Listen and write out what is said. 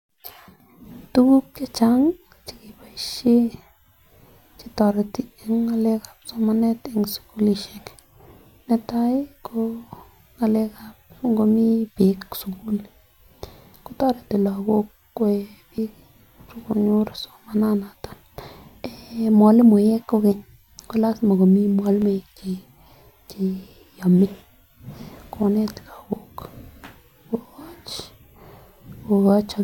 Tuguk chechang cheke boishen chetoreti en ng'alekab somanet netai ko ngo mi bik kotareti lakok koe bek mwalimuek ko lazima ko net lakok kokachi